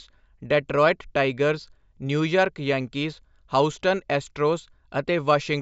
Detroit Tigers, New York Yankees, Houston Astros ਅਤੇ Washington